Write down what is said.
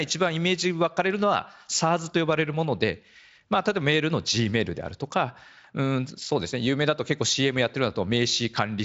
ん一番イメージ分かれるのは、SARS と呼ばれるもので、まあ、例えばメールの Gmail であるとか、うんそうですね有名だと結構 CM やってるのだと名刺管理